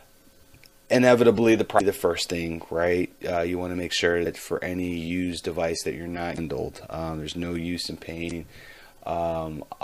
Inevitably, the price the first thing, right? Uh, you want to make sure that for any used device that you're not swindled. Um, there's no use in paying um,